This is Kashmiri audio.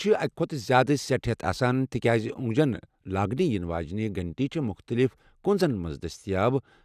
چھ اَکہِ کھۄتہٕ زیٛادٕ سٮ۪ٹ ہٮ۪تھ آسان، تِکیازِ اوٚنٛگجن لاگنہٕ یِنہٕ وٲجِنہِ گنٹیہ چھےٚ مُختلِف كُنٛزن منز دستیاب،